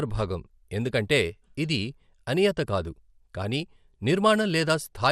అంతర్భాగం, ఎందుకంటే ఇది అనియత కాదు, కానీ నిర్మాణం లేదా స్థాయిలో